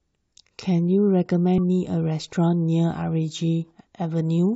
can you recommend me a restaurant near Avenue